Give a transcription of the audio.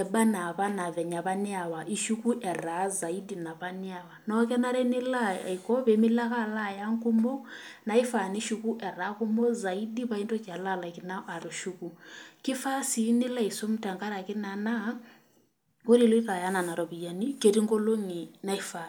ebaa anaa napa niwa ishuku etaa zaidi napa niwa, neeku kenare pemilo ake aya nkumok naifaa nishuku etaa nkumok zaidi paa intoki alo alaikino atushuku .keifaa sii nilo aisum tenkaraki naa ore oloito aya nena ropiyiani ketii nkolongi naifaa